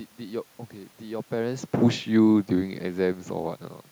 did did your okay did your parents push you during exams or what not